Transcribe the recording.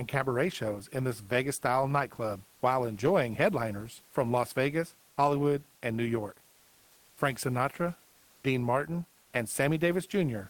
and cabaret shows in this Vegas style nightclub while enjoying headliners from Las Vegas, Hollywood, and New York. Frank Sinatra, Dean Martin, and Sammy Davis Jr.,